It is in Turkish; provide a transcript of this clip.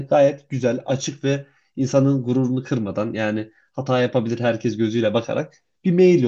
gayet güzel, açık ve insanın gururunu kırmadan yani hata yapabilir herkes gözüyle bakarak bir mail